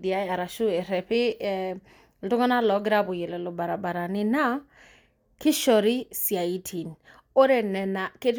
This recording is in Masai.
arashu errepi iltung'anak logira apoyie lelo barabarani naa, kishori siaitin. Ore nena ketii